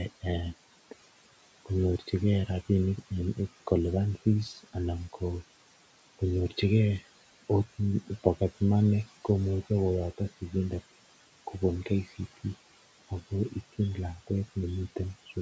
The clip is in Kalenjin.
konyorchike rabinik en kolipan fees anan ko konyorchike pocket money komuche koyokto sikindet kobun KCB ak ko ityin lakwet nemiten